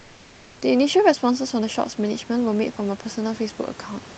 the initial responses from the shop's management were made from a personal Facebook account